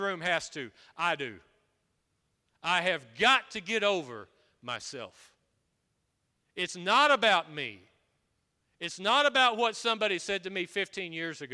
room has to? I do. I have got to get over myself. It's not about me. It's not about what somebody said to me 15 years